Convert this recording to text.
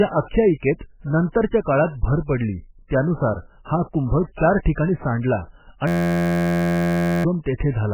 या आख्यायिकेत नंतरच्या काळात भर पडली, त्यानुसार, हा कुंभ चार ठिकाणी सांडला आणि उगम तेथे झाला.